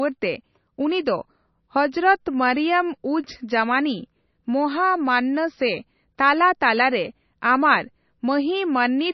ᱩᱱᱤ ᱫᱚ ᱦᱚᱡᱨᱚᱛ ᱢᱚᱨᱤᱭᱚᱢᱼᱩᱡᱼᱡᱟᱢᱟᱱᱤ, ᱢᱟᱦᱟᱢᱟᱱᱱᱚ ᱥᱮ ᱛᱟᱞᱟ ᱛᱟᱞᱟ ᱨᱮ ᱟᱢᱟᱨ ᱢᱚᱦᱤᱢᱟᱱᱱᱤᱛᱚ